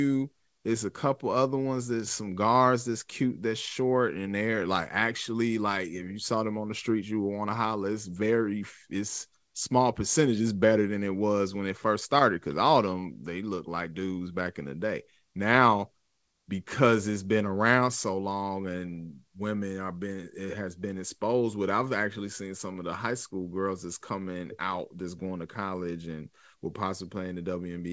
it's a couple other ones. There's some guards that's cute, that's short, and they're like actually like if you saw them on the streets, you would want to holler. It's very it's small percentage is better than it was when it first started because all of them they look like dudes back in the day. Now because it's been around so long and women are been it has been exposed with i've actually seen some of the high school girls that's coming out that's going to college and will possibly play in the WNBA